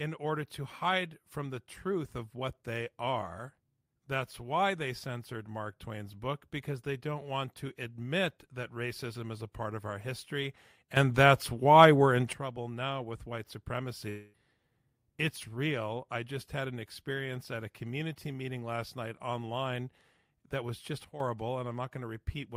in order to hide from the truth of what they are. That's why they censored Mark Twain's book, because they don't want to admit that racism is a part of our history, and that's why we're in trouble now with white supremacy. It's real. I just had an experience at a community meeting last night online that was just horrible, and I'm not going to repeat what